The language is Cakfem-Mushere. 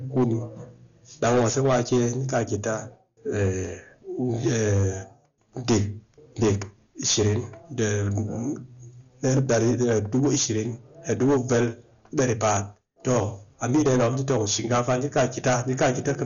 nkun, dang mwase wake ni kaa ki ta ɗik, ɗik ishirin, dubu ashirin dubu vel ku dari paat, toh a mbi ɗee ni mop ni tong shinkafa ni ka ki ta, ni ka ki ki